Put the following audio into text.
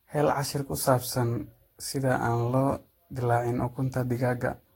Hel cashar ku saabsan sida aan loo dillaacin ukunta digaagga.